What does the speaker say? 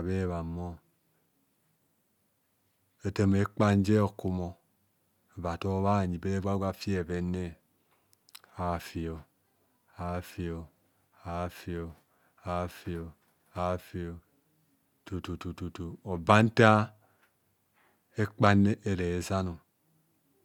athammp ekpan jere hokum ava athob bhanyi be agwob afi bheven nro afio afio afio afio tu tu tu tu oba nta ekpan jere era ezan